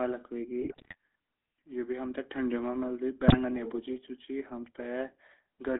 पालक बैंगन भुजी। यू हमथै